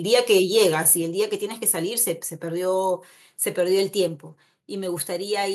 día que llegas y el día que tienes que salir se, se perdió, se perdió el tiempo. Y me gustaría